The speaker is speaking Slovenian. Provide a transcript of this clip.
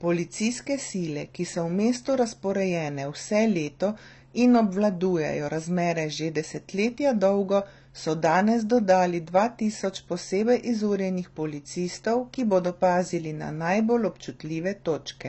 Policijske sile, ki so v mestu razporejene vse leto in obvladujejo razmere že desetletja dolgo, so danes dodali dva tisoč posebej izurjenih policistov, ki bodo pazili na najbolj občutljive točke.